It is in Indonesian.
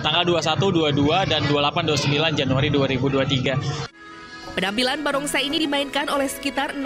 tanggal 21, 22 dan 28 29 Januari 2023. Penampilan barongsai ini dimainkan oleh sekitar